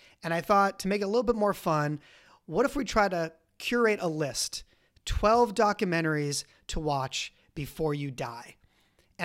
And I thought to make it a little bit more fun, what if we try to curate a list 12 documentaries to watch before you die? And